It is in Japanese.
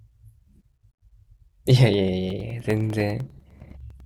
いやいやいやいや、全然。